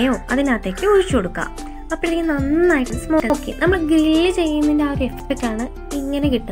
അതിനകത്തേക്ക് ഒഴിച്ചു കൊടുക്കുക അപ്പോഴത്തേക്ക് നന്നായിട്ട് അത് സ്മോക്ക് ചെയ്യും നമ്മൾ ഗ്രില്ല് ചെയ്യുന്നതിൻ്റെ ആ ഒരു എഫക്റ്റാണ് ഇങ്ങനെ കിട്ടുന്നത്